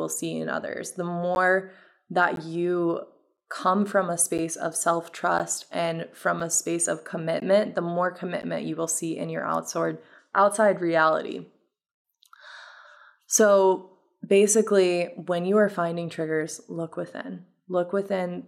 will see in others. The more that you come from a space of self trust and from a space of commitment, the more commitment you will see in your outside, outside reality. So basically, when you are finding triggers, look within. Look within